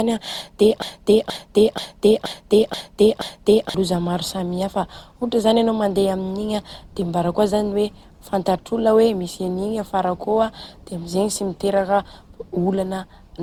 zany an dia loza maro samy afa. Ohatra zany anô mandeha aminigny a dia mbarakôa zany hoe fantatr'olona hoe misy anigny afara akô a dia amzegny ts miteraka olana